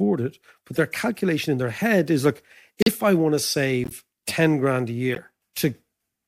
it, but their calculation in their head is like, if I want to save 10 grand a year to